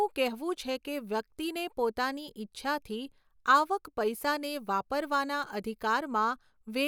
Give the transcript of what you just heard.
કહેવું છે કે વ્યક્તિને પોતાની ઈચ્છાથી આવક પૈસા ને વાપરવાના અધિકારમાં